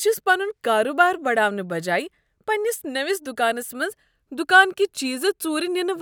چھُس پنٖن کاربارٕ بڑاونہٕ بجایہ پنٛنس نٔوس دکانس منٛز دكانٕکۍ چیز ژوٗرِ نِنہٕ